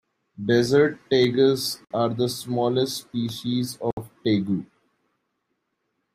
Desert tegus are the smallest species of tegu.